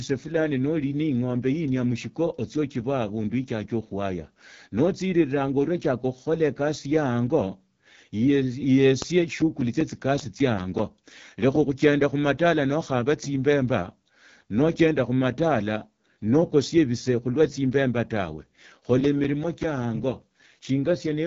bisee fulani noli ne ing’ombe linia mushiko otsie otsiboye abundu itchiaka khuaya noochililanga orio, tsiaka khukhola lokasi ya ango yietsie shuguli tsie tsikasi tsimbemba nochenda khumatala nokosia bitsee khulwo tsimbemba tawe, khola emilima chie ango shinga tsie lwe